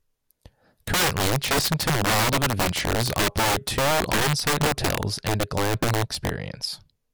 Currently, Chessington World of Adventures operate two on-site hotels and a Glamping experience.